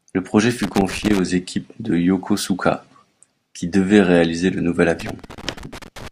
Le projet fut confié aux équipes de Yokosuka qui devaient réaliser le nouvel avion.